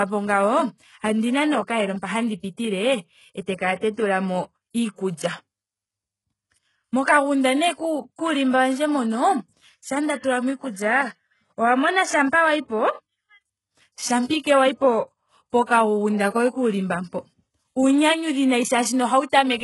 ngawo. ondina nee okayelo mpa handi pitile ete kala tandi tulamo iikulya. Mokagunda nee kuu- kuulimba wandje moka shampa nda tulamo iikulya. owa mona shampa wa yipo. shampa ashike wayi po- pokagunda koye kuulimba mpo. uunyanyudhi nayi molwaashoka ohau tameke